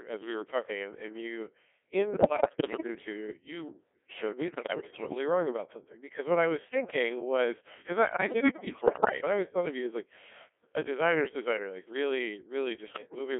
as we were talking, and and you in the last minute or two, you showed me that I was totally wrong about something because what I was thinking was because I, I knew you before, right? But I always thought of you as like a designer's designer, like really, really just like moving